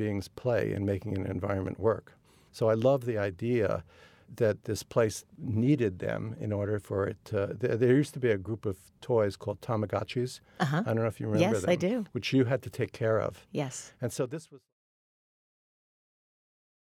beings play in making an environment work. So I love the idea that this place needed them in order for it to. There, there used to be a group of toys called Tamagotchis. Uh-huh. I don't know if you remember yes, them. Yes, I do. Which you had to take care of. Yes. And so this was like a place that was a Tamagotchi,